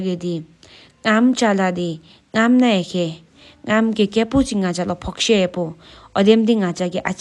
ས་གེ་བྱི་བཙོ་པ་ས་ཇིན་ཧེ་པོ་དེ་ཨ་ལོ་ཨོ་དེ་ཡ་ལ་ང་ཅ་བྱི་ག་སེར་ལེ་མལ་ཐད་སེ་ཨིན་།